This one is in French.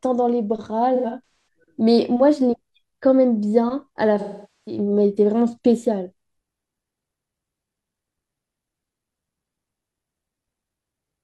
tendant les bras, là. Mais moi, je l'ai quand même bien à la mais elle était vraiment spécial.